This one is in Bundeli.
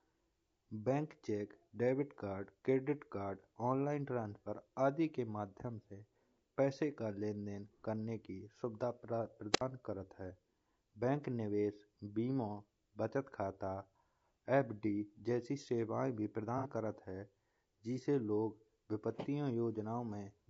Bank cheque, debit card, credit card, online transfer आदि के माध्यम से पैसे की लेन-देन करने की सुविधा प्रदान करत है। बैंक निवेश, बीमा, बचत खाता, एफडी जैसी सेवाएँ भी प्रदान करत है, जिससे लोग विपत्तियों योजना में